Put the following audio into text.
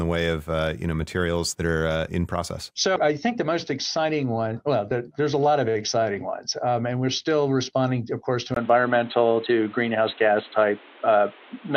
the way of uh, you know materials that are uh, in process? So I think the most exciting one. Well, there's a lot of exciting ones, um, and we're still responding, of course, to environmental, to greenhouse gas type uh,